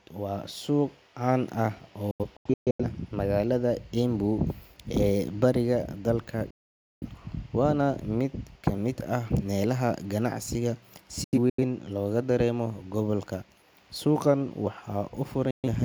waa suuq caan ah oo ku yaalla magaalada Embu ee bariga dalka waana mid ka mid ah meelaha ganacsiga si weyn looga dareemo gobolka. Suuqan waxa uu furan